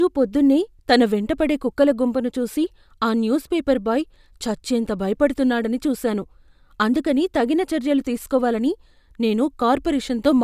పొద్దున్నే తన వెంటపడే కుక్కల గుంపును చూసి ఆ న్యూస్పేపర్ బాయ్ చచ్చేంత భయపడుతున్నాడని చూశాను. అందుకని తగిన చర్యలు తీసుకోవాలని నేను కార్పొరేషన్తో